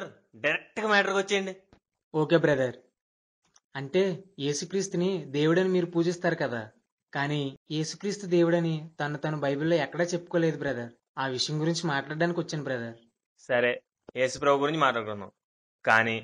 డైరెక్ట్గా మ్యాటర్కి వచ్చేయండి okay brother అంటే యేసుక్రీస్తుని దేవుడని మీరు పూజిస్తారు కదా కానీ యేసుక్రీస్తు దేవుడని తను తను బైబిల్లో ఎక్కడా చెప్పుకోలేదు బ్రదర్ ఆ విషయం గురించి మాట్లాడడానికి వచ్చాను బ్రదర్ సరే యేసుప్రభు గురించి మాట్లాడుకుందాం కానీ